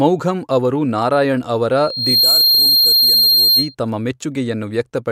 ಮೌಘಮ್ ಅವರು ನಾರಾಯಣ್ ಅವರ 'The Dark Room' ಕೃತಿಯನ್ನು ಓದಿ, ತಮ್ಮ ಮೆಚ್ಚುಗೆಯನ್ನು ವ್ಯಕ್ತಪಡಿಸಿ